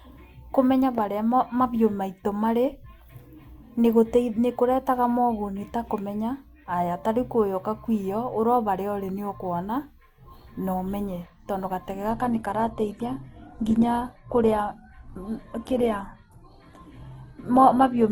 kũmenya barĩa mabiũ maitũ marĩ nĩ kũretaga moguni ta kũmenya, ta rĩu kũroka kũiywo ũrĩ barĩa ũrĩ nĩ ũkuona na ũmenye. Tondũ gatege gaka nĩ karateithia nginya kũrĩa, kĩrĩa, mabiũ